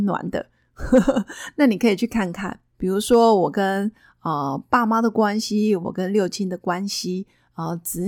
暖的。那你可以去看看，比如说我跟呃爸妈的关系，我跟六亲的关系，呃子